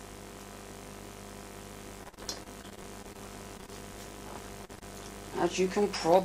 As you can probably